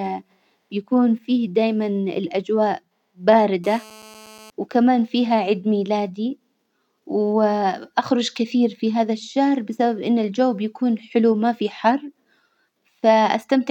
يكون فيه دايما الأجواء باردة، وكمان فيها عيد ميلادي، وأخرج كثير في هذا الشهر بسبب إن الجو بيكون حلو ما في حر، فأستمتع